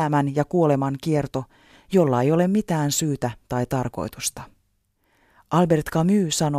elämän ja kuoleman kierto, jolla ei ole mitään syytä tai tarkoitusta. Albert Camus sanoi,